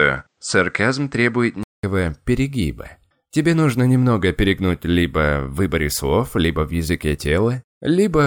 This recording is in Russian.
что сарказм требует некого перегиба. Тебе нужно немного перегнуть либо в выборе слов, либо в языке тела, либо